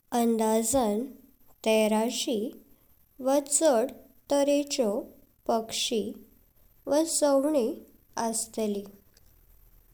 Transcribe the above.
अंदाजन तेराशी वा चड तारांचो पक्षी वा सावणी अस्तली।